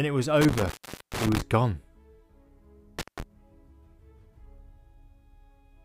then it was over. gone.